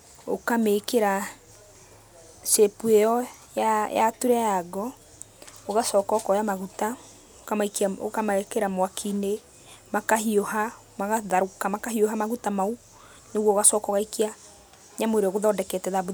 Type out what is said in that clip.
ũkamĩkĩra shape ĩyo ya ya triangle, ũgacoka ũkoya maguta ũkamaikia ũkamekĩra mwaki-inĩ, makahiũha magatherũka makahiũha maguta mau, nĩguo ũgacoka ũgaikia nyamũ ĩrĩa ũgũthondekete, thambutha